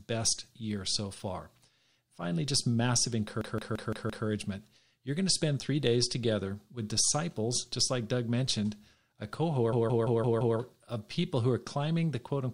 best year so far. Finally, just massive encouragement. You're going to spend three days together with disciples, just like Doug mentioned, a cohort of people who are climbing the quote